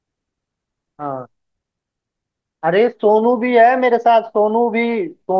हाँ अरे सोनू भी है मेरे साथ सोनू भी सोनू